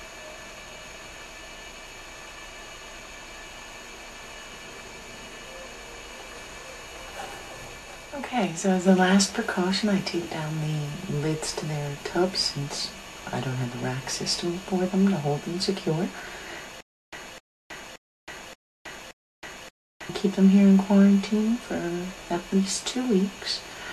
Okay, so as a last precaution, I take down the lids to their tubs since I don't have a rack system for them to hold them secure. keep them here in quarantine for at least two weeks.